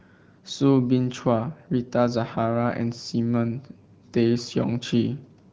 Soo Bin Chua Rita Zahara and Simon Tay Seong Chee